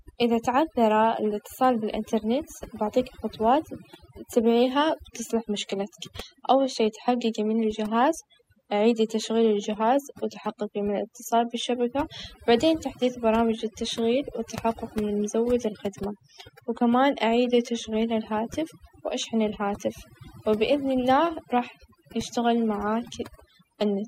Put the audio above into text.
إذا تعذر الإتصال بالانترنت بعطيك خطوات تسمعيها تصلح مشكلتك، أول شي تحققي من الجهاز، أعيدي تشغيل الجهاز ،وتحققي من الإتصال بالشبكة، بعدين تحديث برامج التشغيل ، والتحقق من مزود الخدمة ،وكمان أعيدي تشغيل الهاتف ،واشحني الهاتف ،وبإذن الله راح يشتغل معاك النت.